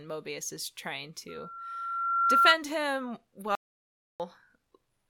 and Mobius is trying to defend him while